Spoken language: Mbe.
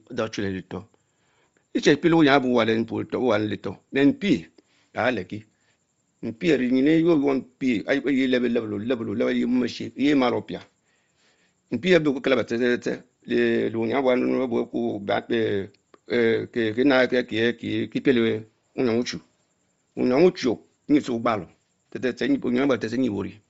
odgang schule letor. Echie pre lebuyam Chun ewa letor, le-mpich ameki, impress areyi eyor mpieth eyi mom estrier emalo spiah, mpich oque okekel ebur tse tse tse leh unyiam ehbua ebu be kuo chie ehh kie neh nah kie upreten uyam uchu, le-nyom uch enzie chine wingbalo the the uyam abua tse tse tse enyie arie.